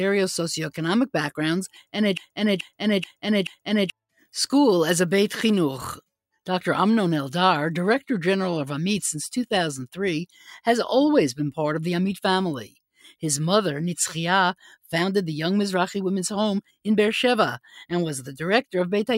various socioeconomic backgrounds and School as a Beit Chinuch. Dr. Amnon Eldar, Director General of Amit since 2003, has always been part of the Amit family. His mother, Nitzchia, founded the Young Mizrahi Women's Home in Beersheba and was the director of Beit